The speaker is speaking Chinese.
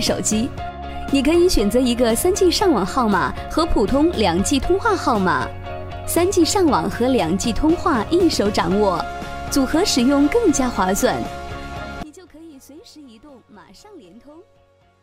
手机。你可以选择一个三 G 上网号码和普通两 G 通话号码，三 G 上网和两 G 通话一手掌握，组合使用更加划算。你就可以随时移动，马上联通；